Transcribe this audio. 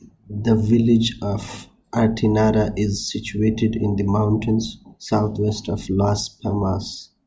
The village of Artenara is situated in the mountains, south-west of Las Palmas.